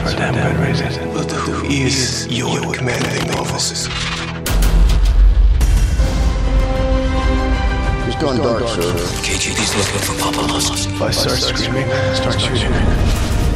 it's for a damn good reason. But who is your commanding officer? He's gone dark, sir. KGB's looking for Papalovsky. If I start screaming, start shooting.